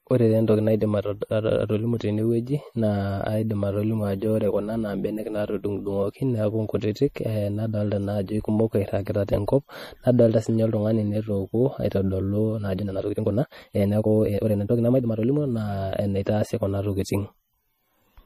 Ore taa entoki naidim atolimu tenewueji, naa aidim atolimu ajo ore kuna naa benek natudung'dung'oki neeku nkutitik, nadolta najo aikumok irragita tenkop, nadolta sinye oltung'ani naa etookuo aitodolu naa ajo nena tokiting kuna, neeku ore entoki namaidim atolimu naa, enitaasi kuna tokiting.